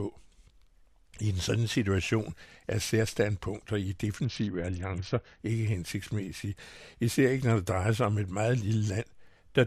på. I en sådan situation er særstandpunkter i defensive alliancer ikke hensigtsmæssige, især ikke når det drejer sig om et meget lille land, der